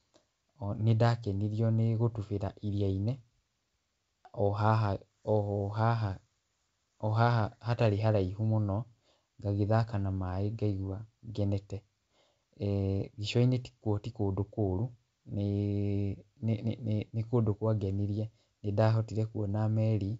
nĩ ndakenirio nĩ gũtubĩra iria-inĩ, o hah o haha o haha hatarĩ haraihu mũno, ngagĩthaka na maaĩ ngaigua ngenete, e gĩcũwa-inĩ kuo ti kũndũ kũru , nĩ nĩ nĩ kũndũ kwangenirie , nĩndahotire kuona meri